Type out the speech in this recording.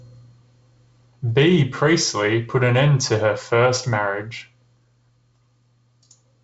B. Priestley, put an end to her first marriage.